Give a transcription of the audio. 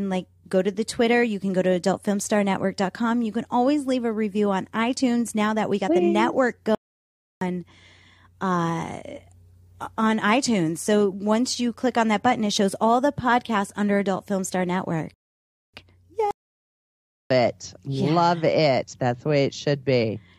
like go to the Twitter. You can go to adultfilmstarnetwork.com. You can always leave a review on iTunes now that we got Please. the network on. Uh, on iTunes. So once you click on that button, it shows all the podcasts under Adult Film Star Network. it. Yeah. Love it. That's the way it should be.